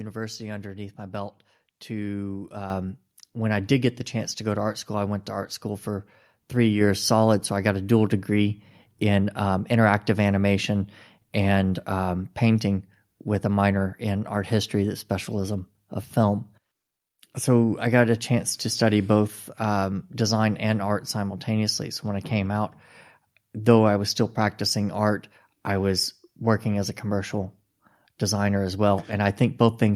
university underneath my belt to um, when I did get the chance to go to art school, I went to art school for three years solid. So I got a dual degree in um, interactive animation and um, painting with a minor in art history, the specialism of film. So I got a chance to study both um, design and art simultaneously. So when I came out, though I was still practicing art, I was working as a commercial designer as well. And I think both things